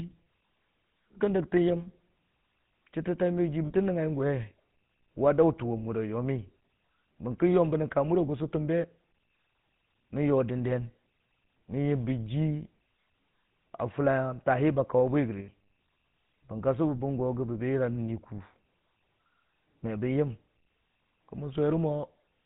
kə kən dəg tən yəm chitteta miyʊ ji tə nəngngai gwe, wa daʊtəng wa mara yəmmi, bərki yom bə nən ka mura gʊsətəm be nən yo dəndn, nən yəm bə ji a fʊla taa hi ba kaʊwe bwi gəri, bərka sʊ bə bən go gəbə be yəra ni kʊ me bən yəm, mən sʊwe rə mo,